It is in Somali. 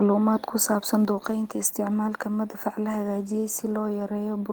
macluumaad ku saabsan duqeynta...isticmaalka madfac la hagaajiyay si loo yareeyo